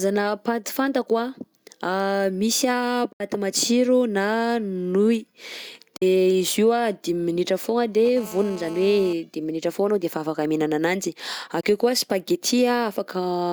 paty fantako anh, misy a paty matsiro na nouilles, de izy io a dimy minitra foagna de vonona, zany hoe dimy minitra foagna anao de efa afaka mihinana ananjy, akeo koa spaghetti a afaka